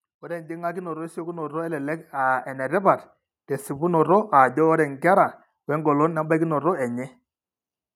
Ore enjing'akinoto esiokinoto elelek aa enetipat tesipunoto aajo ore inkera oengolon embaikinoto enye.